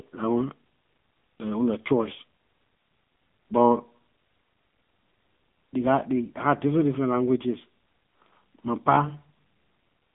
dah yor ownlor choice buh they got- they have different different languages my pa,